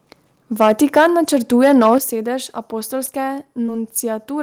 Vatikan načrtuje nov sedež apostolske nunciature